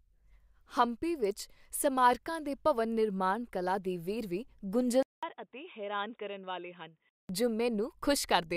ਹੰਪੀ ਵਿੱਚ ਸਮਾਰਕਾਂ ਦੇ ਭਵਨ ਨਿਰਮਾਣ ਕਲਾ ਦੇ ਵੇਰਵੇ ਗੁੰਝਲਦਾਰ ਅਤੇ ਹੈਰਾਨ ਕਰਨ ਵਾਲੇ ਹਨ, ਜੋ ਮੈਨੂੰ ਖੁਸ਼ ਕਰਦੇ